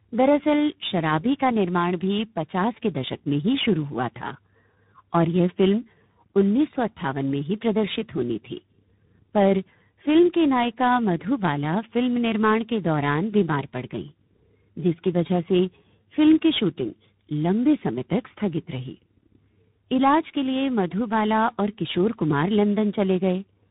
दरअसल शराबी का निर्माण भी 50 के दशक में ही शुरू हुआ था और यह फिल्म उन्नीस में ही प्रदर्शित होनी थी पर फिल्म की नायिका मधुबाला फिल्म निर्माण के दौरान बीमार पड़ गई जिसकी वजह से फिल्म की शूटिंग लंबे समय तक स्थगित रही इलाज के लिए मधुबाला और किशोर कुमार लंदन चले गए